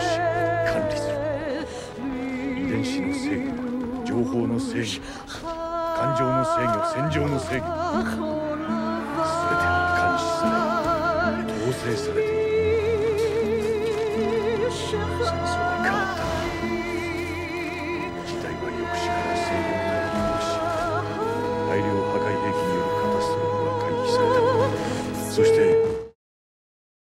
し管理する遺伝子の制御情報の制御感情の制御戦場の制御全てが監視され統制されている戦争は変わった時代は抑止から制御か移動し大量破壊兵器によるカタストロフは回避されたそして戦場